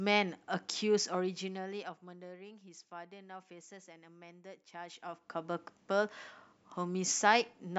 accused originally of murdering his father now faces an amended charge of homicide